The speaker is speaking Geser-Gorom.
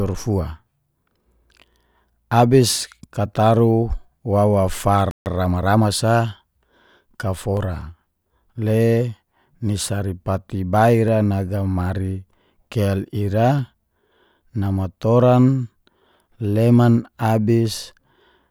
fua, abis kataru wawa far ramas-ramas sa, kafora le ni sari pati bai ra nagamari kel ira namatoran leman abis